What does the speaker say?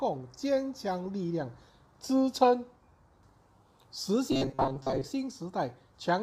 供坚强力量支撑，实现党在新时代强